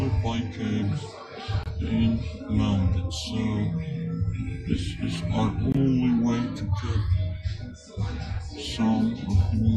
find caves in mountains, so this is our only way to get some of the